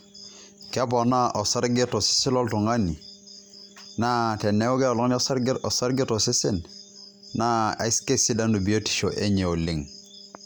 keponaa osarge to sesen loltung'ani, naa teneaku keeta oltung'ani osarge to sesen naa kesidanu biotisho enye oleng'.